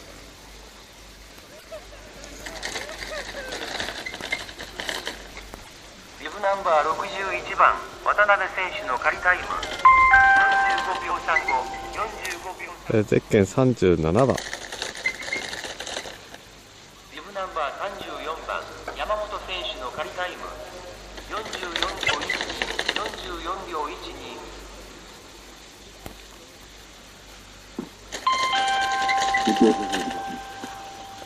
21番渡辺選手の仮タイム45秒3545秒ゼッケン37番ビブナンバー34番山本選手の仮タイム441244秒12